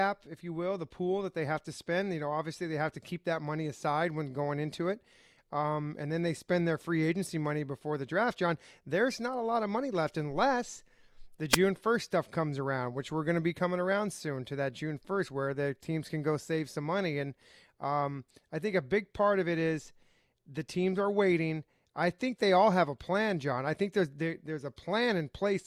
cap, if you will, the pool that they have to spend. You know, obviously they have to keep that money aside when going into it. Um, and then they spend their free agency money before the draft, John. There's not a lot of money left unless the June 1st stuff comes around, which we're going to be coming around soon to that June 1st where the teams can go save some money. And um, I think a big part of it is the teams are waiting I think they all have a plan, John. I think there's there, there's a plan in place